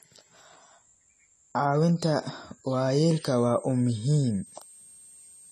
Caawinta waayeelka waa muhiim.